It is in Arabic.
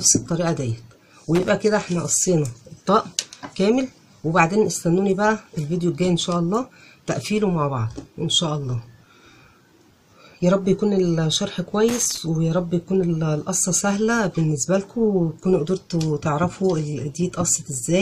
الطريقه ديت ويبقى كده احنا قصينا الطقم كامل وبعدين استنوني بقى الفيديو الجاي ان شاء الله تقفيله مع بعض ان شاء الله يا رب يكون الشرح كويس ويا رب يكون القصه سهله بالنسبه لكم وتكونوا قدرتوا تعرفوا دي اتقصت ازاي